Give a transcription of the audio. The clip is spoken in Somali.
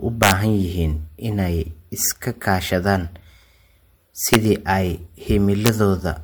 u baahan yihiin in ay iska kaashadaan sidii ay himiladooda